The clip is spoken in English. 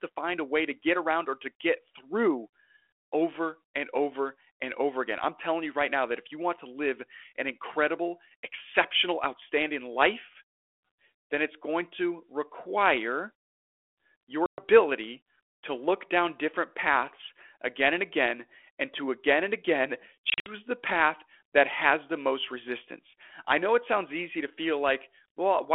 to find a way to get around or to get through over and over and over again. I'm telling you right now that if you want to live an incredible, exceptional, outstanding life, then it's going to require your ability to look down different paths again and again and to again and again choose the path that has the most resistance. I know it sounds easy to feel like, well, why